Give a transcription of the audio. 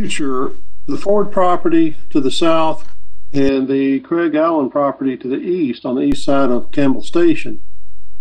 future, the Ford property to the south and the Craig Allen property to the east on the east side of Campbell Station